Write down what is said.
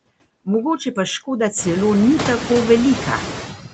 Mogoče pa škoda celo ni tako velika.